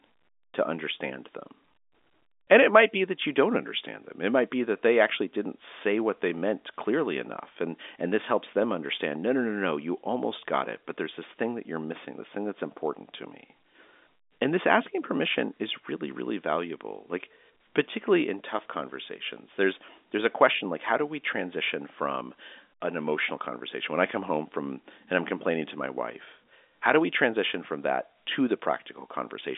to understand them. And it might be that you don't understand them. It might be that they actually didn't say what they meant clearly enough. And, and this helps them understand no, no, no, no, you almost got it, but there's this thing that you're missing, this thing that's important to me. And this asking permission is really, really valuable. Like, particularly in tough conversations, there's there's a question like, how do we transition from an emotional conversation? When I come home from and I'm complaining to my wife, how do we transition from that to the practical conversation